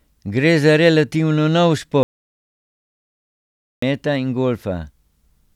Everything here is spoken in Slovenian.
Gre za relativno nov šport, nogometa in golfa.